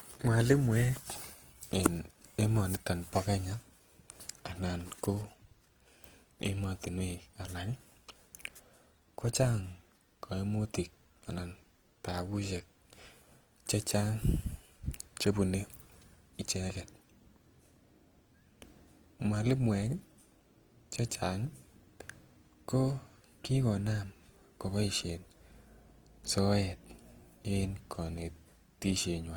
Mwalimuek en emoni bo Kenya ak emotinwek alak ko chang kaimutik Anan tapusiek Che Chang Che bune icheget mwalimuek chechang ko konam koboisien soet en konetisienywa